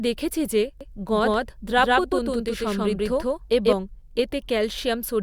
দেখেছি যে গঁদ দ্রাব্য তন্তুতে সমৃদ্ধ এবং এতে ক্যালসিয়াম